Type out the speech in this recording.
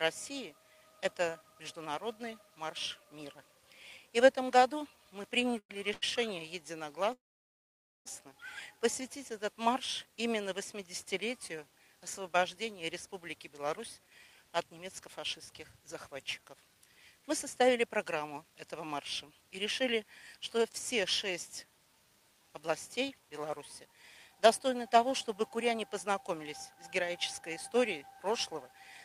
России – это Международный марш мира. И в этом году мы приняли решение единогласно посвятить этот марш именно 80-летию освобождения Республики Беларусь от немецко-фашистских захватчиков. Мы составили программу этого марша и решили, что все шесть областей Беларуси достойны того, чтобы куряне познакомились с героической историей прошлого,